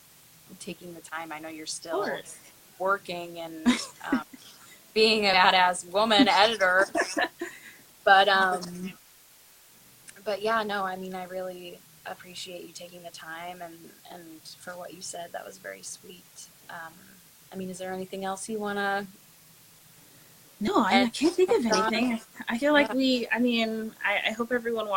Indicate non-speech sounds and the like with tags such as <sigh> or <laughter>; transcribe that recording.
taking the time. I know you're still working and um, <laughs> being a badass woman editor, <laughs> but um, but yeah, no, I mean, I really appreciate you taking the time and and for what you said. That was very sweet. Um, I mean, is there anything else you want to? No, I, can't think of anything. I feel like we. I mean, I, I, hope everyone